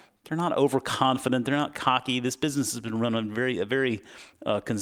they're not overconfident. They're not cocky. This business has been run in very a very uh,